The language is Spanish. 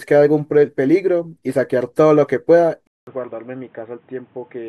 que hay algún pre- peligro y saquear todo lo que pueda y resguardarme en mi casa el tiempo